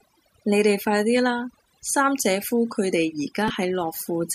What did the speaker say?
你哋快啲啦!三姐夫佢哋而家喺樂富